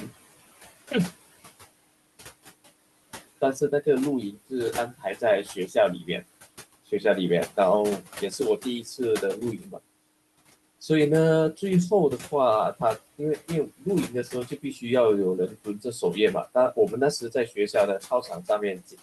但是那个露营是安排在学校里面，学校里面，然后也是我第一次的露营吧，所以呢，最后的话，他因为因为露营的时候就必须要有人轮着守夜嘛，但我们那时在学校的操场上面建